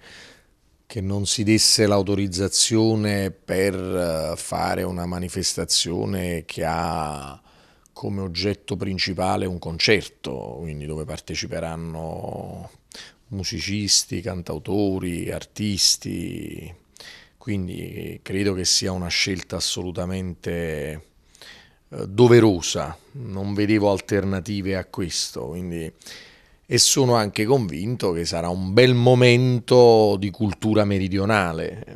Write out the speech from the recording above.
che non si desse l'autorizzazione per eh, fare una manifestazione che ha come oggetto principale un concerto, quindi dove parteciperanno musicisti, cantautori, artisti. Quindi credo che sia una scelta assolutamente eh, doverosa, non vedevo alternative a questo, quindi... e sono anche convinto che sarà un bel momento di cultura meridionale